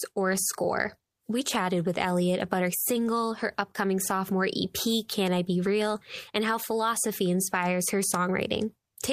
or a score. We chatted with Elliott about her single, her upcoming sophomore EP, Can I Be Real, and how philosophy inspires her songwriting.